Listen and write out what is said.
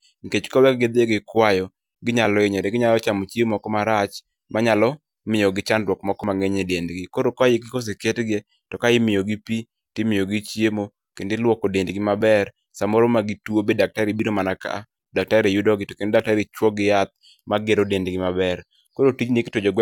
Nikech koro ka gidhi gikwayo, ginyalo hinyore, ginyalo chamo chiemo moko marach manyalo miyogi chandruok moko mang'eny e dendgi. Koro kaigi koseketgi, to kae imiyogi pi, timiyogi chiemo, kendo iluoko dendgi maber. Samoro ma gituo to daktari biro mana kaa, daktari yudo gi to kendo daktari chuo gi yath, ma gero dendgi maber. Koro tijgieki to jogweng'wa